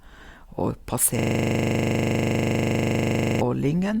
Og v passerte og Lyngen.